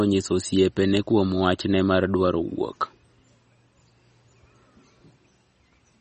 onyiso osiepe ne kuom wachne mar dwaro wuok